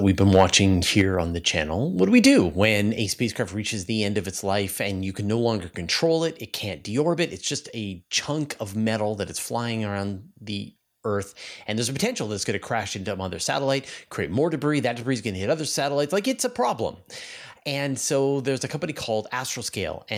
we've been watching here on the channel. What do we do when a spacecraft reaches the end of its life and you can no longer control it? It can't deorbit. It's just a chunk of metal that is flying around the Earth, and there's a potential that's going to crash into another satellite, create more debris. That debris is going to hit other satellites. Like it's a problem. And so there's a company called Astroscale,